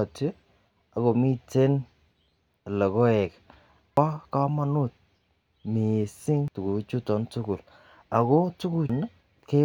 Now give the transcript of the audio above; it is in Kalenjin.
tiii akomiten lokoek komonut missing tukuchuton tukuk. Ako tukuchuton nii